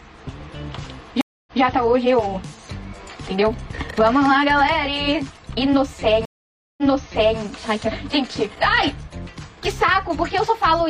J, O, G, O. Entendeu? Vamos lá, galera. Inocente. Ai, gente, ai! Que saco, porque eu só falo